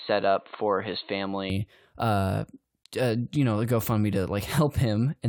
set up for his family. Uh, uh, you know, a GoFundMe to like help him and